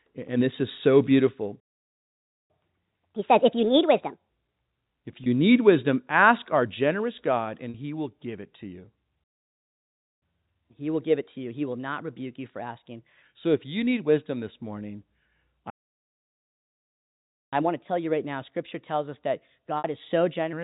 and this is so beautiful. He says, If you need wisdom, if you need wisdom, ask our generous God, and he will give it to you. He will give it to you. He will not rebuke you for asking. So if you need wisdom this morning, I want to tell you right now, scripture tells us that God is so generous